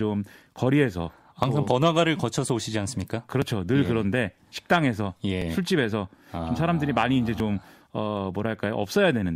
좀 거리에서 항상 번화가를 거쳐서 오시지 않습니까? 그렇죠. 늘 예. 그런데 식당에서 예. 술집에서 아. 사람들이 많이 이제 좀 어, 뭐랄까요. 없어야 되는데